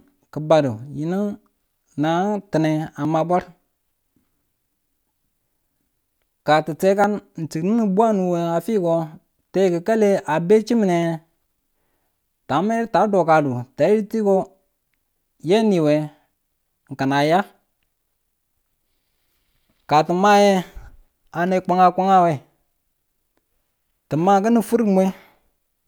ki badu yinu nanang tine a ma bwar. Ka ti te kan chin kini bwanu we a fiko nge, ke tikale a be chinmune ta medu ta dokadu tayi tuko ye niwe, kin a ya. Ka tuma yinang, a ne kuma kuma we ti ma kinin firmwe